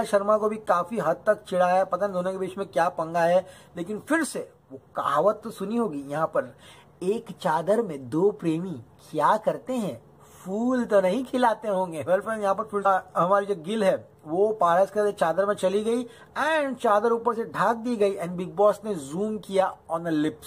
शर्मा को भी काफी हद तक चिढ़ाया पता नहीं दोनों के बीच में क्या पंगा है लेकिन फिर से वो कहावत तो सुनी होगी यहाँ पर एक चादर में दो प्रेमी क्या करते हैं फूल तो नहीं खिलाते होंगे वेल यहाँ पर फिर हमारी जो गिल है वो पारस के चादर में चली गई एंड चादर ऊपर से ढाक दी गई एंड बिग बॉस ने जूम किया ऑन द लिप्स